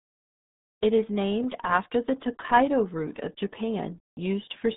It is named after the Tokaido route of Japan, used for